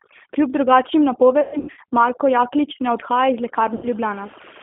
Kljub drugačnim napovedim Marko Jaklič ne odhaja iz Lekarne Ljubljana.